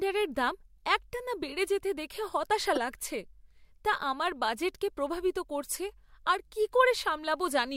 দাম একটানা বেড়ে যেতে দেখে হতাশা লাগছে। তা আমার বাজেটকে প্রভাবিত করছে আর কী করে সামলাবো জানি